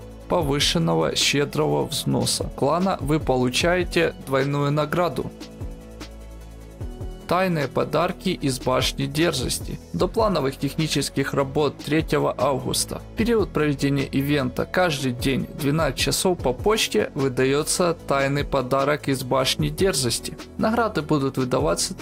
повышенного щедрого взноса клана вы получаете двойную награду тайные подарки из башни дерзости до плановых технических работ 3 августа. период проведения ивента каждый день 12 часов по почте выдается тайный подарок из башни дерзости. Награды будут выдаваться